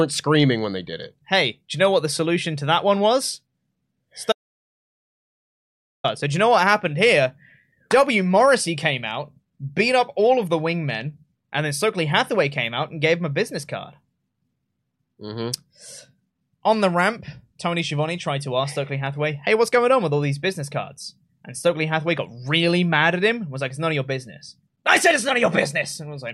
weren't screaming when they did it. Hey, do you know what the solution to that one was? Stokely card. So do you know what happened here? W. Morrissey came out, beat up all of the wingmen, and then Stokely Hathaway came out and gave him a business card. Mm-hmm. On the ramp, Tony Schiavone tried to ask Stokely Hathaway, hey, what's going on with all these business cards? And Stokely Hathaway got really mad at him and was like, it's none of your business. I said it's none of your business! And I was like,